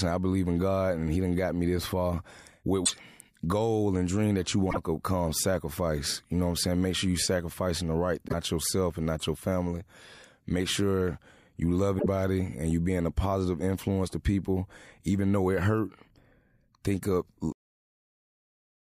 saying? I believe in God and He done got me this far. With goal and dream that you want conquer comes sacrifice. You know what I'm saying? Make sure you sacrificing the right not yourself and not your family. Make sure you loving everybody and you being a positive influence to people, even though it hurt. Think of perspective